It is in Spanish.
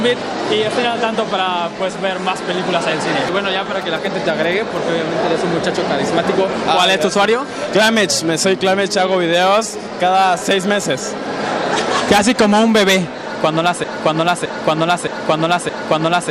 y estén al tanto para pues, ver más películas en el cine. Y bueno, ya para que la gente te agregue, porque obviamente eres un muchacho carismático. Ah, ¿Cuál es tu usuario? Clamech, me soy Clamech, hago videos cada seis meses. Casi como un bebé cuando nace.